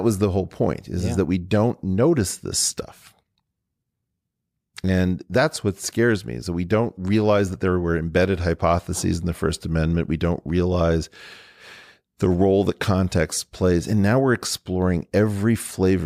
was the whole point is, yeah. is that we don't notice this stuff. And that's what scares me is that we don't realize that there were embedded hypotheses in the First Amendment. We don't realize the role that context plays. And now we're exploring every flavor